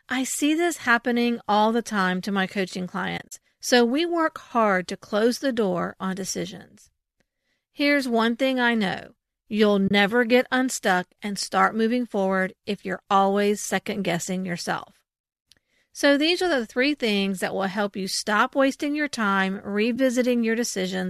I see this happening all the time to my coaching clients, so we work hard to close the door on decisions. Here's one thing I know you'll never get unstuck and start moving forward if you're always second guessing yourself. So, these are the three things that will help you stop wasting your time revisiting your decisions